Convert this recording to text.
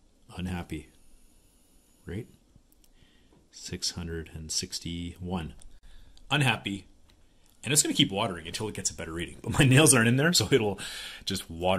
Unhappy, right? 661. Unhappy, and it's going to keep watering until it gets a better reading. But my nails aren't in there, so it'll just water